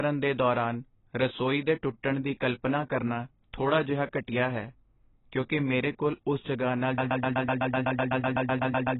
ਦੇ ਦੌਰਾਨ ਰਸੋਈ ਦੇ ਟੁੱਟਣ ਦੀ ਕਲਪਨਾ ਕਰਨਾ ਥੋੜਾ ਜਿਹਾ ਘਟੀਆ ਹੈ, ਕਿਉਂਕਿ ਮੇਰੇ ਕੋਲ ਉਸ ਜਗ੍ਹਾ ਨਾਲ